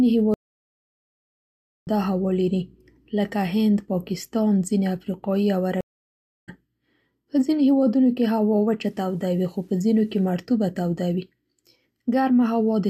هېوادونه توده هوا لري، لکه هند، پاکستان، ځینې افریقايي او عربي په ځینو هېوادونو کې هوا وچه توده وي خو په ځینو کې مرطوبه توده وي. ګرمه هوا د